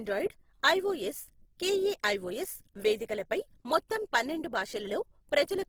Android, iOS, KaiOS వేదికలపై మొత్తం పన్నెండు భాషలలో ప్రజలకు